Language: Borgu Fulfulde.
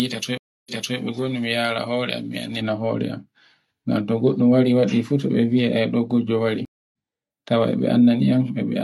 gammi yara hore am mi anndina hore am. ngam to goɗɗun wari waɗi fu mi wiay raɗɗn gujjo wari. be annadana